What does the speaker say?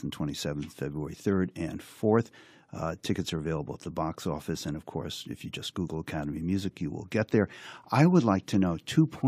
and 27th, February 3rd and 4th. Uh, tickets are available at the box office, and of course, if you just Google Academy Music, you will get there. I would like to know